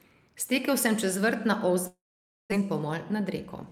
Stekel sem čez vrt na ozek lesen pomol nad reko.